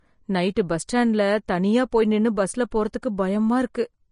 night bus ஸ்டாண்ட்ல தனியா போய் நின்னு பஸ்ல போறத்துக்கு பயமாயிருக்கு